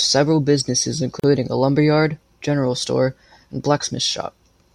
several businesses including a lumberyard, general store and blacksmith's shop.